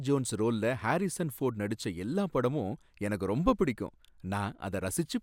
Jones ரோல்ல Harrison Ford நடிச்ச எல்லா படமும் எனக்கு ரொம்ப பிடிக்கும், நான் அத ரசிச்சு